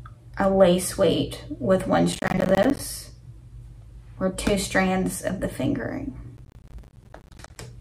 a lace weight with one strand of this or two strands of the fingering?